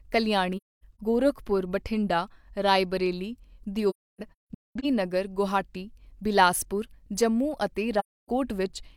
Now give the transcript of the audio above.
ਕਲਿਆਣੀ, ਗੋਰਖਪੁਰ, ਬਠਿੰਡਾ, ਰਾਏਬਰੇਲੀ, ਦਿਓਗੜ੍ਹ, ਬੀਬੀਨਗਰ, ਗੁਹਾਟੀ, ਬਿਲਾਸਪੁਰ, ਜੰਮੂ ਅਤੇ ਰਾਜਕੋਟ ਵਿੱਚ